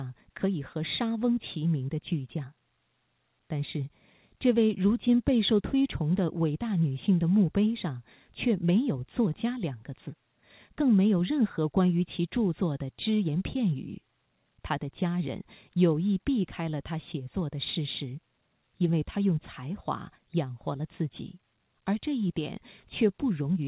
可以和莎翁齐名的巨匠，但是，这位如今备受推崇的伟大女性的墓碑上却没有“作家”两个字，更没有任何关于其著作的只言片语。他的家人有意避开了他写作的事实，因为他用才华养活了自己，而这一点却不容于